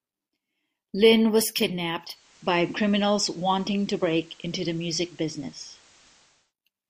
Lynn was kidnapped by criminals wanting to break into the music business.